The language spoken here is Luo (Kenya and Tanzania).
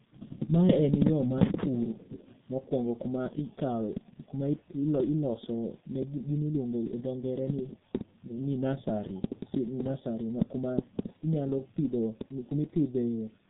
Ma en yo mar pur, mokwongo kuma ikawe, kuma iloso ne gimiluongo gi dho Ngere ni nursery, nasari. Kuma inyalo pidho, kumipidhe